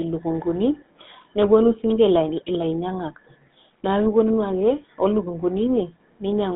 ilukunguni, nepuonu sii ninche ilainyangak, neaku opuonunu ake o ilukunguni inyi,